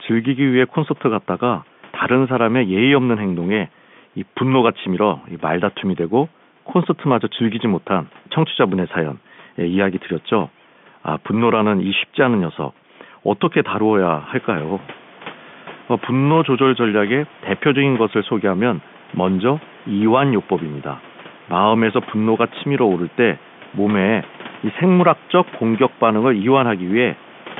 즐기기 위해 콘서트 갔다가 다른 사람의 예의 없는 행동에 이 분노가 치밀어 이 말다툼이 되고 콘서트마저 즐기지 못한 청취자분의 사연 예, 이야기 드렸죠 아 분노라는 이 쉽지 않은 녀석 어떻게 다루어야 할까요? 어, 분노 조절 전략의 대표적인 것을 소개하면 먼저 이완요법입니다. 마음에서 분노가 치밀어 오를 때 몸에 이 생물학적 공격 반응을 이완하기 위해